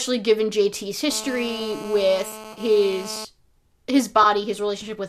given JT's history with his his body, his relationship with